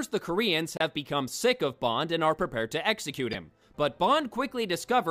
the Koreans have become sick of Bond and are prepared to execute him. But Bond quickly discovers